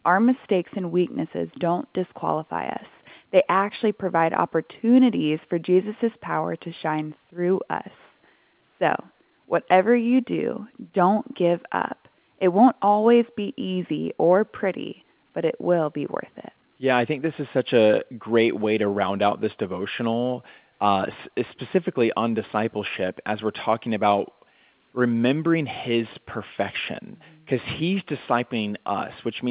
Our mistakes and weaknesses don't disqualify us. They actually provide opportunities for Jesus' power to shine through us. So, whatever you do, don't give up. It won't always be easy or pretty, but it will be worth it. Yeah, I think this is such a great way to round out this devotional uh, s- specifically on discipleship as we're talking about remembering his perfection because mm-hmm. he's discipling us, which